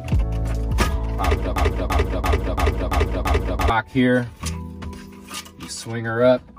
pop it up clock here. You swing her up,